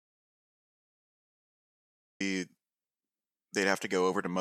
be they'd have to go over to